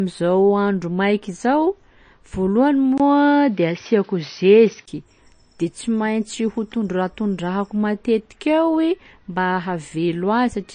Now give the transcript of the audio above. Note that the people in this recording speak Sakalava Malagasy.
am'izao andro maiky izao, voalohany moa de asiako zeziky de tsy maintsy ho tondratondrahako matetiky eo i mba ahavelo azy satria